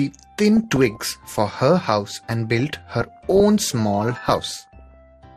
thin twigs for her house and built her own small house.